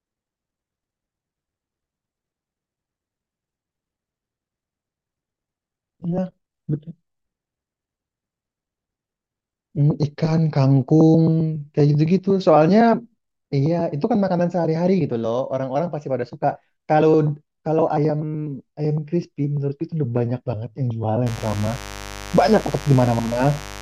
Iya, betul. Mm, Ikan, kangkung, kayak gitu-gitu. Soalnya, iya, itu kan makanan sehari-hari gitu loh. Orang-orang pasti pada suka. Kalau kalau ayam ayam crispy, menurutku itu udah banyak banget yang jualan pertama. Banyak banget di mana-mana.